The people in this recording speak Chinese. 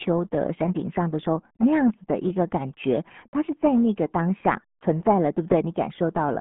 丘的山顶上的时候，那样子的一个感觉，它是在那个当下存在了，对不对？你感受到了。